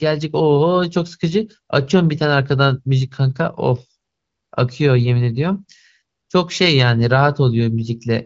gelecek. Oo çok sıkıcı. Açıyorum bir tane arkadan müzik kanka. Of akıyor yemin ediyorum. Çok şey yani rahat oluyor müzikle.